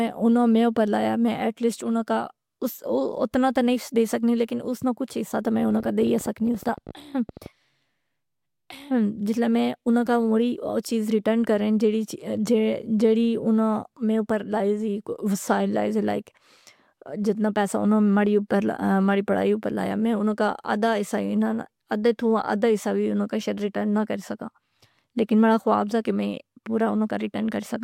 اناں میں اوپر لایا میں ایٹلیسٹ اوناں کا اتنا تہ نیس دے سکنی لیکن اس نہ کچھ حصہ تہ میں اوناںں کا دئے سکنیوس تہ جسلے میں انواں کا مُڑی اوچیز ریٹن کرین جیڑی اناں میں اوپر لائی زی وسائل لائے زے لائک جتنا پیسہ اناں ماڑی اپر ماڑی پڑھائی اوپر لائا میں انقں کا ادّا حصہ ہنا نہ ادّے تھوں ادّا حصہ وی اناں کا شائد ریٹرن نہ کری سکنا لیکن ماڑا خواب زا کہ میں پورا اوناں نی ریٹرن کری سکاں.